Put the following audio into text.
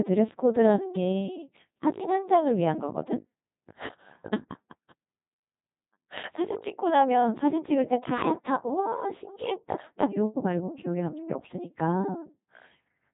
드레스 코드라는 게 사진 한 장을 위한 거거든? 사진 찍고 나면 사진 찍을 때 다 하얗다. 와, 신기했다. 딱 요거 말고는 기억에 남는 게 없으니까.